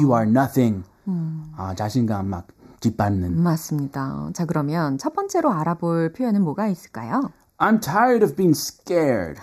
You are nothing. 음. 아 자신감 막 짓밟는. 맞습니다. 자 그러면 첫 번째로 알아볼 표현은 뭐가 있을까요? I'm tired of being scared.